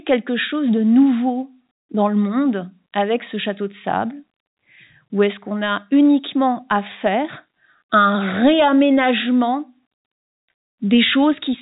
quelque chose de nouveau dans le monde avec ce château de sable Ou est-ce qu'on a uniquement à faire un réaménagement des choses qui